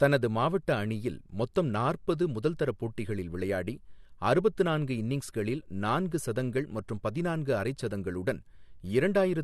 தனது மாவட்ட அணியில் மொத்தம் நாற்பது முதல் தர போட்டிகளில் விளையாடி, அறுபத்து நான்கு இன்னிங்ஸ்களில் நான்கு சதங்கள் மற்றும் பதினான்கு அரை சதங்களுடன் இரண்டாயிரத்து